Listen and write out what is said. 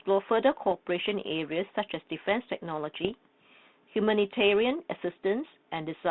explore further cooperation areas such as defence technology humanitarian assistance and